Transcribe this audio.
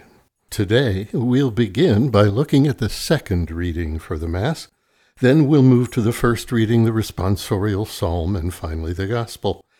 Today, we'll begin by looking at the second reading for the Mass. Then we'll move to the first reading, the responsorial psalm, and finally the Gospel,